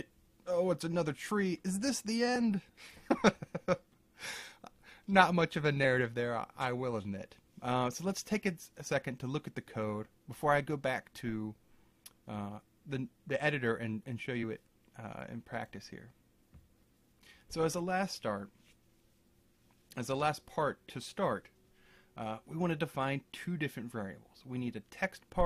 it. Oh, it's another tree. Is this the end? Not much of a narrative there, I will admit. Uh, so let's take a, a second to look at the code before I go back to uh, the, the editor and, and show you it uh, in practice here. So as a last start, as the last part to start, uh, we want to define two different variables. We need a text